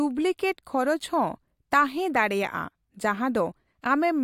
duplicate ᱠᱷᱚᱨᱚᱪᱦᱚᱸ ᱛᱟᱦᱮᱸ ᱫᱟᱲᱮᱭᱟᱜᱼᱟ ᱡᱟᱦᱟᱸ ᱫᱚ ᱟᱢᱮᱢ